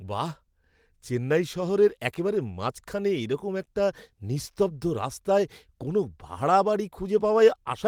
বাহ্! চেন্নাই শহরের একেবারে মাঝখানে এরকম একটা নিস্তব্ধ রাস্তায় কোনও ভাড়া বাড়ি খুঁজে পাওয়ার আশাই